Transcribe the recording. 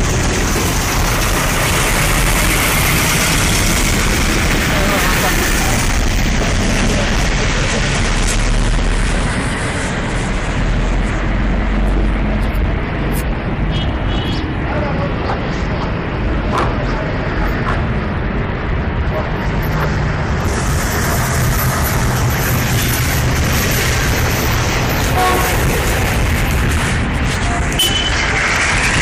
Thank you.